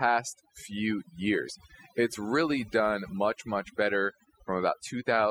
past few years. It's really done much, much better from about